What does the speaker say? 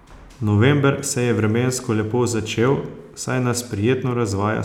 November se je vremensko lepo začel saj nas prijetno razvaja